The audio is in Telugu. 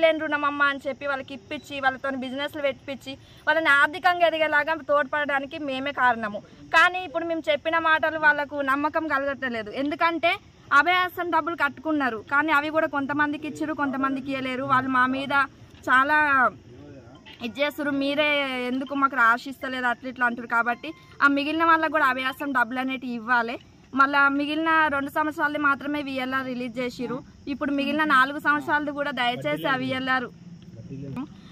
లేని రుణమమ్మ అని చెప్పి వాళ్ళకి ఇప్పించి వాళ్ళతో బిజినెస్లు పెట్టించి వాళ్ళని ఆర్థికంగా ఎదిగేలాగా తోడ్పడడానికి మేమే కారణము కానీ ఇప్పుడు మేము చెప్పిన మాటలు వాళ్ళకు నమ్మకం కలగట్లేదు ఎందుకంటే అభయాసం డబ్బులు కట్టుకున్నారు కానీ అవి కూడా కొంతమందికి ఇచ్చారు కొంతమందికి ఇవ్వలేరు వాళ్ళు మా మీద చాలా ఇచ్చేస్తారు మీరే ఎందుకు మాకు ఆశిస్తలేదు అట్లా ఇట్లా అంటారు కాబట్టి ఆ మిగిలిన వాళ్ళకు కూడా అభ్యాసం డబ్బులు అనేటివి ఇవ్వాలి మళ్ళీ మిగిలిన రెండు సంవత్సరాలు మాత్రమే విఎల్ఆర్ రిలీజ్ చేసిరు ఇప్పుడు మిగిలిన నాలుగు సంవత్సరాలు కూడా దయచేసి ఆ విఎల్ఆర్